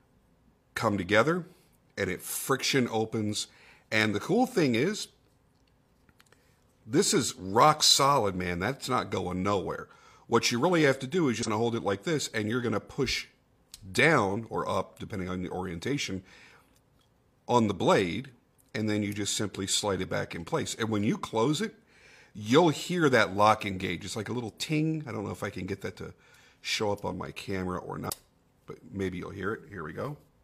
come together and it friction opens and the cool thing is this is rock solid man that's not going nowhere what you really have to do is just of hold it like this and you're going to push down or up depending on the orientation on the blade and then you just simply slide it back in place and when you close it you'll hear that lock engage. It's like a little ting. I don't know if I can get that to show up on my camera or not, but maybe you'll hear it. Here we go.